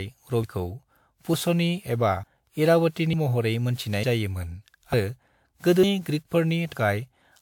रविखौ पुरुषनी एबा इरावतीनि महरै मोनथिनाय जायो मोन आरो गोदोनि ग्रीकफोरनि थाखाय